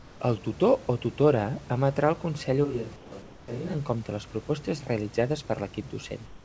El tutor o tutora emetrà el consell orientador, tenint en compte les propostes realitzades per l'equip docent.